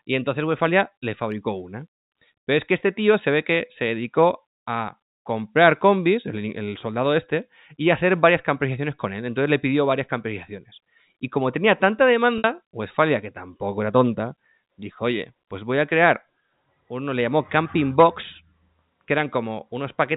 Y entonces Westfalia le fabricó una. Pero es que este tío se ve que se dedicó a comprar combis, el, el soldado este, y hacer varias camperizaciones con él. Entonces le pidió varias camperizaciones. Y como tenía tanta demanda, Westfalia, que tampoco era tonta, dijo, oye, pues voy a crear, uno le llamó Camping Box, que eran como unos paquetes